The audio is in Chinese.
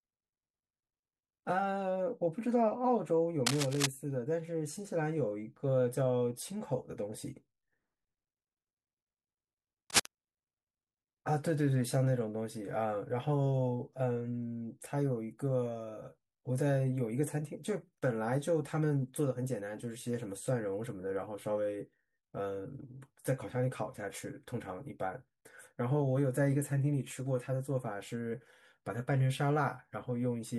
呃，我不知道澳洲有没有类似的，但是新西兰有一个叫青口的东西，啊，对对对，像那种东西啊，然后嗯，它有一个，我在有一个餐厅，就本来就他们做的很简单，就是些什么蒜蓉什么的，然后稍微嗯在烤箱里烤一下吃，通常一般。然后我有在一个餐厅里吃过，它的做法是把它拌成沙拉，然后用一